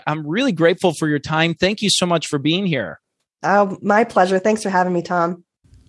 i'm really grateful for your time thank you so much for being here oh my pleasure thanks for having me tom